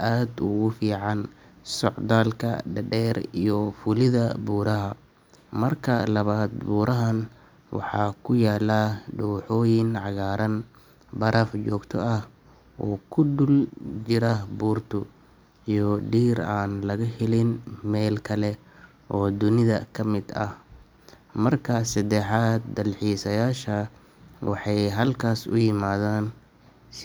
aad ugu fiican socdaalka dhaadheer iyo fuulidda buuraha. Marka labaad, buurahan waxaa ku yaalla dooxooyin cagaaran, baraf joogto ah oo ku dul jira buurtu, iyo dhir aan laga helin meel kale oo dunida ka mid ah. Marka saddexaad, dalxiisayaasha waxay halkaas u yimaadaan si